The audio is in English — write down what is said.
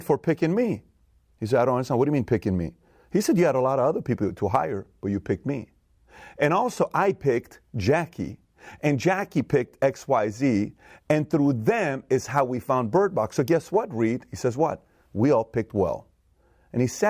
For picking me. He said, I don't understand. What do you mean picking me? He said, You had a lot of other people to hire, but you picked me. And also, I picked Jackie, and Jackie picked XYZ, and through them is how we found Bird Box. So, guess what, Reed? He says, What? We all picked well. And he sat